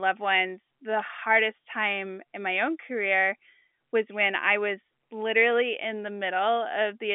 loved ones. The hardest time in my own career was when I was literally in the middle of the